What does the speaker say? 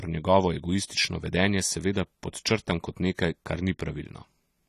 njegovo egoistično vedenje seveda podčrtam kot nekaj, kar ni pravilno.